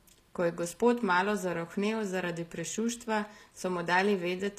Ko je gospod malo zarohnel zaradi prešuštva, so mu dali vedeti,